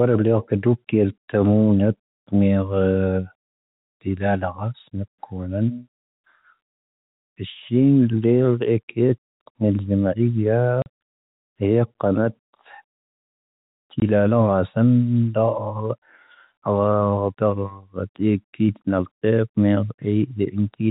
ⴱⵍⴰⴽ ⴰⵍⴷⴽⵢ ⴰⵍⵜⵎⵡⵏⵜ ⵎⵖⵍⵇⵜ ⵍⵄⵚⵎⵏⴰ ⴱⴽⵡⵍⴰⵏ. ⴰⵍⵛⵢⵄ ⴰⵍⵍⵢⵍ ⵔⴰⵢⴽ ⴰⵢⴹⴰ ⵊⵎⴰⵄⵢⵜ ⴰⵇⵎⵜ ⵜⵢⵍⵜ ⵍⵄⵚⵎ ⴷⴰⵔ. ⵡⴰⵍⵟⵔⵇ ⴰⴽⵢⴷ ⵏⵍⵇⵢ ⴰⴽⵢⴷ ⴰⵏⵜⵢⵍⵜ ⵍⵜⵏⵜⵀⵢ